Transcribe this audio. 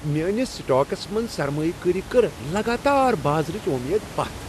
میٲنس سٹاکس منز سرمایہ کٲری کٔر لگاتار بازرٕچہِ وۄمیدٕ پتھ ۔